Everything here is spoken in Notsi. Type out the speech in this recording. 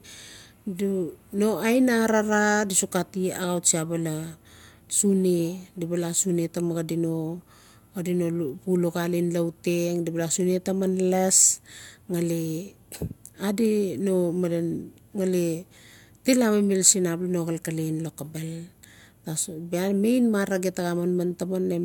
no aina arara si sux ati axau tsi abala sune di baa laa sune taman xadi no pu lauxal gem lautgeg di baa laa sune taman las gali adi no malen gali til amimil sin abal no xalkale loxobel tasol bia no main mara gem taa xaa manman taman